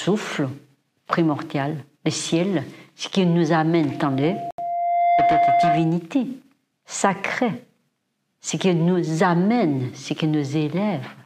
souffle primordial, le ciel, ce qui nous amène dans les peut-être divinités sacrées, ce qui nous amène, ce qui nous élève